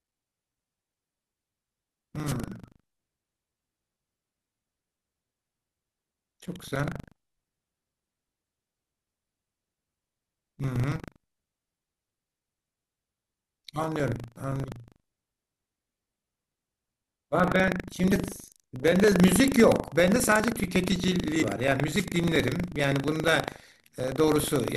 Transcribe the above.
hı. Çok güzel. Hı hı, Anlıyorum, anlıyorum. Ha ben şimdi bende müzik yok. Bende sadece tüketiciliği var. Yani müzik dinlerim. Yani bunu da e, doğrusu